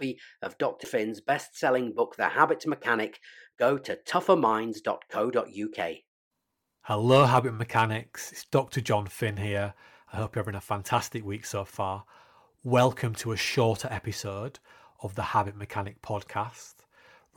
of Dr. Finn's best selling book, The Habit Mechanic, go to tougherminds.co.uk. Hello, Habit Mechanics. It's Dr. Jon Finn here. I hope you're having a fantastic week so far. Welcome to a shorter episode of the Habit Mechanic podcast.